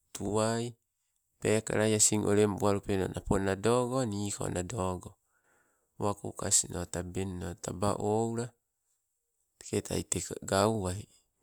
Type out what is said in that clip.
tuwai pekala asin olembuwalupeno, napo nadogo niiko, nadogo. Wakukas no tabeng no, taba oula. Teke tai tegauwai,